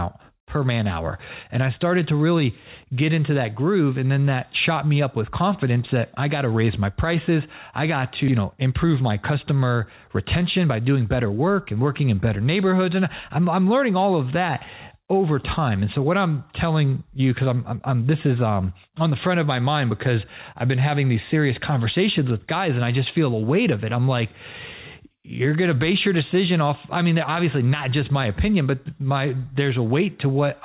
per man hour. And I started to really get into that groove. And then that shot me up with confidence that I got to raise my prices. I got to, you know, improve my customer retention by doing better work and working in better neighborhoods. And I'm, I'm learning all of that over time. And so what I'm telling you, cause I'm, I'm, I'm this is, um, on the front of my mind because I've been having these serious conversations with guys and I just feel the weight of it. I'm like, you're going to base your decision off. I mean, obviously not just my opinion, but my there's a weight to what